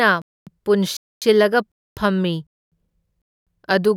ꯄꯨꯟꯁꯤꯜꯂꯒ ꯐꯝꯢ ꯑꯗꯨꯒ